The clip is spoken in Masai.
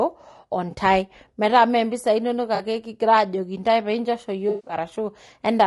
ontae metaa ime mpisai inono ake kigira aajoki ntae piinchosho yiook kake kigira aajoki ntae entalak